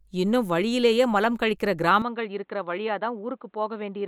இன்னும் வழியிலேயே மலம் கழிக்கிற கிராமங்கள் இருக்குற வழியா தான் ஊருக்கு போக வேண்டியிருக்கு.